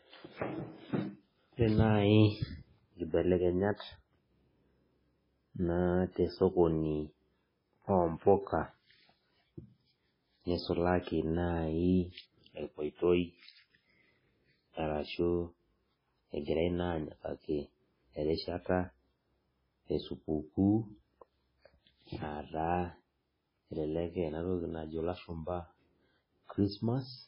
Ore nai nkibelekenyat naa tesokoni ompuka, nisulaki nai epoitoi arashu egirai naa anyikaki erishata esupukuu, ataa elelek enatoki najo ilashumpa Christmas,